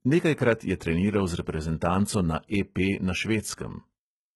Nekajkrat je treniral z reprezentanco na EP na švedskem.